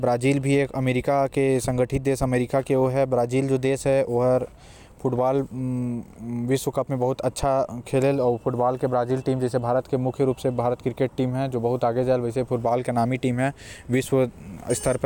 साथ ही Brazil football world cup म बहुत अच्छा प्रदर्शन करे रहिसे आऊ करते भी। जैसे भारत के नमी टीम है क्रिकेट म वैसे ही ब्राजील के नमी टीम है